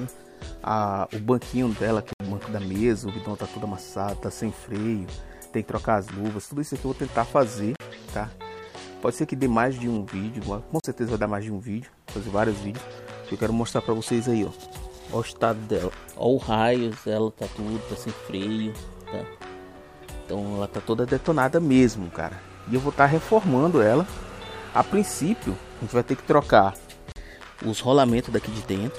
A, o banquinho dela, que banco da mesa, o guidão tá tudo amassado, tá sem freio, tem que trocar as luvas, tudo isso aqui eu vou tentar fazer, tá? Pode ser que dê mais de um vídeo, com certeza vai dar mais de um vídeo, fazer vários vídeos. Que eu quero mostrar para vocês aí, ó. Olha o estado dela, olha o raios, ela tá tudo, tá sem freio, tá? Então ela tá toda detonada mesmo, cara. E eu vou estar tá reformando ela. A princípio, a gente vai ter que trocar os rolamentos daqui de dentro,